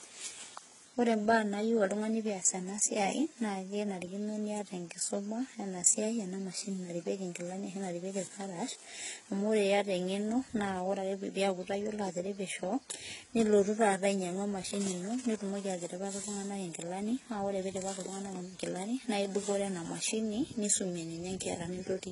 Orw mbaa nayiau oltungani peas emasia na kenarikino niata engeno enamashini naripieki irkarash amu ore iata engeno nikotu ainyangu emashini ino nilotu aripaki ltunganak nkikani naa ore pindipaki ltunganak nona kilani nisumie nkera nidupore